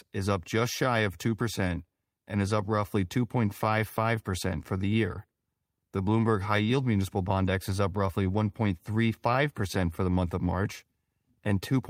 is up just shy of 2% and is up roughly 2.55% for the year. The Bloomberg High Yield Municipal Bond Index is up roughly 1.35% for the month of March and